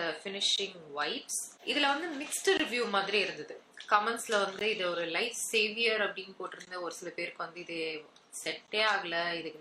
finishing vibes இதில் வந்து mixed review மாதிரி இருந்தது கமெண்ட்ஸில் வந்து இது ஒரு லைஃப் சேவியர் அப்படின்னு போட்டிருந்த ஒரு சில பேருக்கு வந்து இது செட்டே ஆகலை இதுக்கு